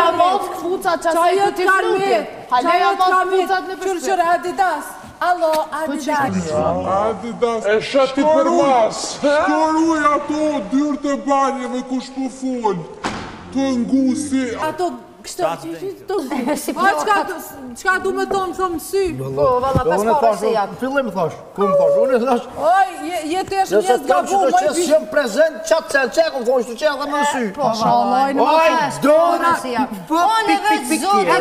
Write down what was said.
javot këfuca që asë e të shlutë. Halej e të javot këfuca në përshër e adidas. Allo, po adidas. Adidas. E shati për masë. Shkoruj ato dyrë të banjeve ku po folë. Të ngusi ato Qa du me tonë, thomë sy? Po, valla, pas parë se jatë. Filë me thosh, ku me thosh, unë e thosh. Oj, jetë eshë një të gabu, më i bishë. Nëse të gabu që shëmë prezent, qatë më sy. Po, valla, në më pas parë se jatë. në vetë zonë,